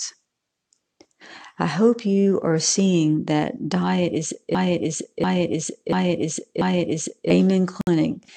I hope you are seeing that diet is, is Amen Clinic